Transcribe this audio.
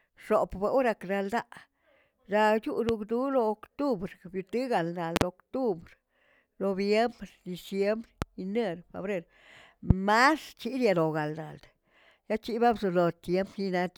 x̱opbeoꞌ urakraldaꞌa laꞌchorob duu loktubr reguitegalg octubr, noviembre, diciembr, iner febrer, march chiriogaldad, laꞌ chi ba wsoro tiempkinaꞌ naꞌ